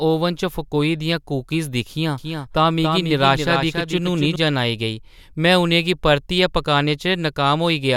Oven च फकोई दियां कुकीज़ दिक्खियां तां मिगी निराशा दी इक झनूनी जन आई गेई। में उʼनें गी परतियै पकाने च नकाम होई